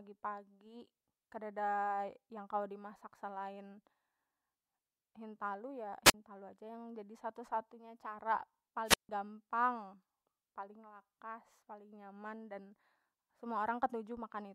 pagi- pagi kadada yang kawa dimasak selain hintalu ya hintalu aja yang jadi satu- satunya cara paling gampang paling lakas paling nyaman dan semua orang ketuju makan